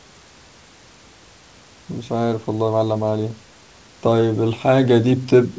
مش عارف والله معلم عليه طيب الحاجة دي بتبقى